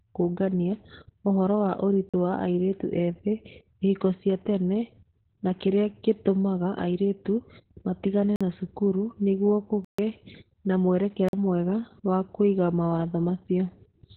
kũũngania ũhoro wa ũritũ wa airĩtũ ethĩ, ihiko cia tene, na kĩrĩa gĩtũmaga airĩtu matigane na cukuru nĩguo kũgĩe na mwerekera mwega wa kũiga mawatho macio.